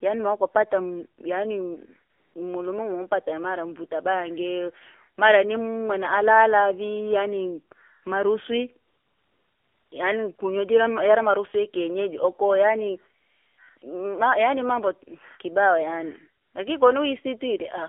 yaani maukapata muu- yani mu- mulume umupata mara mvuta bangi, mara ni- mwana alala vii yani maruswi. Yaani kunywa jira yara manusu yakienyeji oko yaani, maa- yani mambo mk- kibao yaani, lakini koni wisitire,